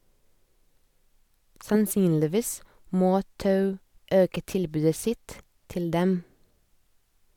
Sannsynligvis må Tou øke tilbudet sitt til dem.